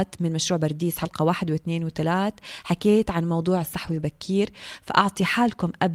من مشروع برديس حلقه واحد واثنين وثلاث حكيت عن موضوع الصحوه بكير فاعطي حالكم